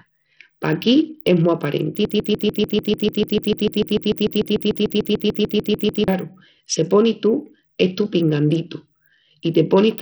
Paquí es mu aparenti craru, se poni tó estu pinganditu i te ponis